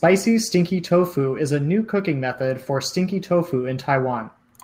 Spicy stinky tofu is a new cooking method for stinky tofu in Taiwan.